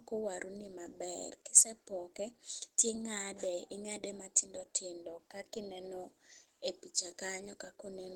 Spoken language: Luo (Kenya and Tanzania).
waru ni maber kisepoke ting'ade ing'ade matindo tindo kaki neno e picha kanyo kako neno